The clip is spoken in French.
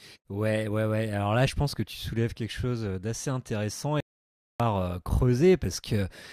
Ouais, ouais, ouais. Alors là, je pense que tu soulèves quelque chose euh, d'assez intéressant et pouvoir euh, creuser parce que